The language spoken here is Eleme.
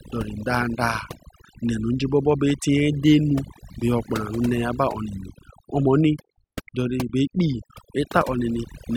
dori ndandan ra dan